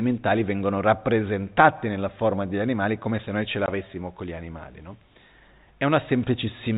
mentali vengono rappresentati nella forma degli animali come se noi ce l'avessimo con gli animali, no? è una semplice